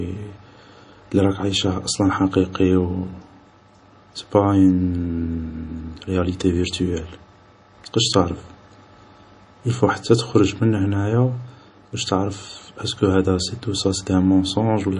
لي راك عيشه أصلا حقيقي و سي با اون رياليتي فرتوال ما تقدش تعرف إل فو حتى تخرج من هنايا باش تعرف اسكو هدا توسا سيتي ان مونسونج ولا